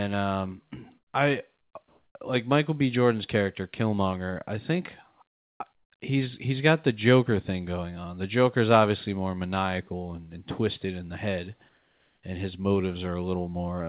um, I like Michael B. Jordan's character Killmonger, I think he's he's got the Joker thing going on. The Joker's obviously more maniacal and, and twisted in the head, and his motives are a little more.